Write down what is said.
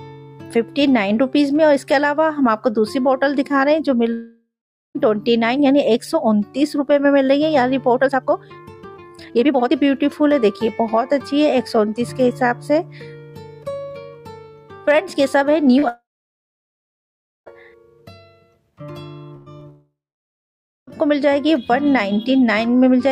fifty nine rupees में और इसके अलावा हम आपको दूसरी बोतल दिखा रहे हैं जो मिल ट्वेंटी नाइन यानी एक सौ उनतीस रुपये में मिल रही है यानी बोटल्स आपको ये भी बहुत ही ब्यूटीफुल है देखिए बहुत अच्छी है एक सौ उनतीस के हिसाब से फ्रेंड्स ये सब है न्यू आपको मिल जाएगी वन नाइनटी नाइन में मिल